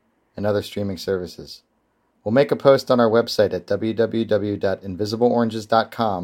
and other streaming services. We'll make a post on our website at www.invisibleoranges.com